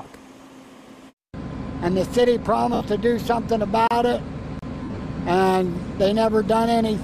and the city promised to do something about it and they never done